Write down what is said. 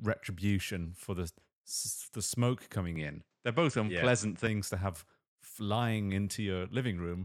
retribution for the the smoke coming in. They're both unpleasant things to have flying into your living room